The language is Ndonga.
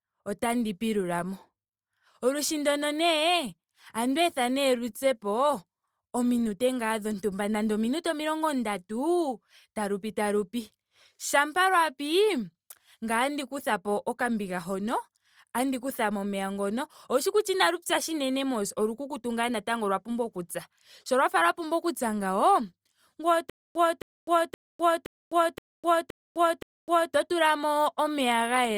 otandi pilullamo. Olwishi ndono nee ohandi etha nee lu pye po ominute ngaa dhontumba nenge ominute omilongo ndatu taku pi talupi. Shampa lwa piti. ngame otandi kuthapo okambiga hono. ngame otandi kuthamo omeya ngono. owu wete kutya inalu pya shinene mos. olukukutu ngaa natango olwa pumbwa pya. Sho lwa fa lwa pumbwa oku pya ngawo ngoye oto oto tulamo omeya ga